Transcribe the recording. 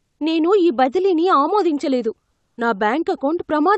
నేను ఈ బదిలీని ఆమోదించలేదు. నా బ్యాంకు ఎకౌంటు